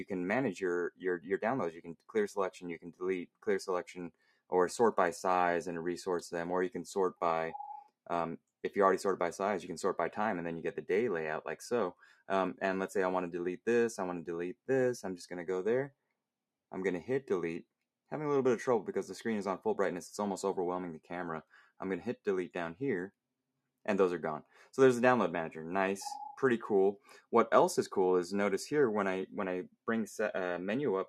can manage your, your your downloads. You can clear selection, you can delete clear selection, or sort by size and resource them, or you can sort by, um, if you already sorted by size, you can sort by time, and then you get the day layout like so. Um, and let's say I want to delete this, I want to delete this, I'm just going to go there, I'm going to hit delete, having a little bit of trouble because the screen is on full brightness, it's almost overwhelming the camera. I'm going to hit delete down here, and those are gone. So there's the download manager. Nice, pretty cool. What else is cool is notice here when I when I bring set, uh, menu up